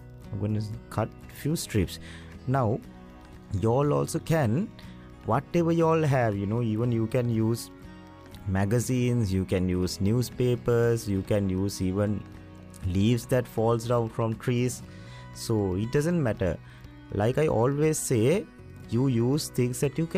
I'm going to cut few strips now y'all also can whatever y'all have you know even you can use magazines you can use newspapers you can use even leaves that falls down from trees so it doesn't matter like i always say you use things that you can